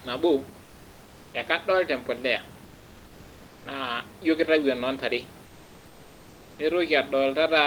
nabo: e kadolta embolea naa ijo kitau enoo ntare, naitoki adolta